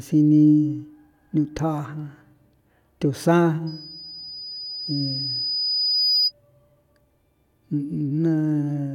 thasini nutjaa jan thunsan jaa naa